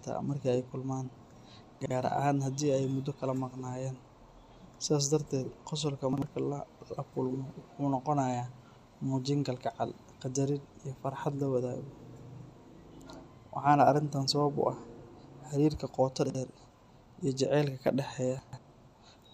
marka ay kulmaan, gaar ahaan haddii ay muddo kala maqnaayeen. Sidaas darteed, qosolka marka la kulmo wuxuu noqonayaa muujin kalgacal, qaddarin iyo farxad la wadaago, waxaana arrintan sabab u ah xiriirka qoto dheer iyo jacaylka ka dhexeeya